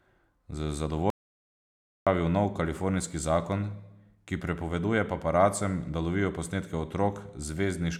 Z zadovoljstvom pozdravil nov kalifornijski zakon, ki prepoveduje paparacem, da lovijo posnetke otrok zvezdniških